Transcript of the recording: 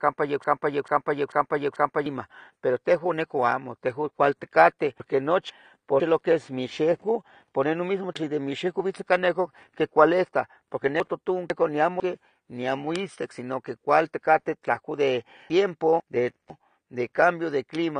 campa yocsente, clima. Pero tejun nican amo, tehuan nican cuali ticateh, porque nochi lo que es mixehcoh, por enon mismo tlen de mixehco cuanehco, quecualeta porqui nican ni amo totunqui ni amo itztic, sino cuali ticateh tlahco de tiempo de cambio de clima